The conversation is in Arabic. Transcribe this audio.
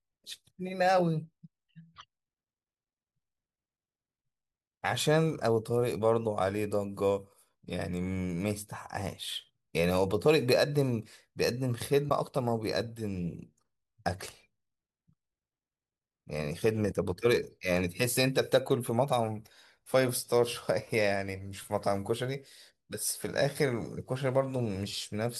مش فاهمين أوي عشان أبو طارق برضه عليه ضجة يعني م- ما يستحقهاش يعني هو أبو طارق بيقدم بيقدم خدمة أكتر ما هو بيقدم أكل يعني خدمة أبو طارق يعني تحس إن أنت بتاكل في مطعم فايف ستار شوية يعني مش في مطعم كشري بس في الآخر الكشري برضو مش بنفس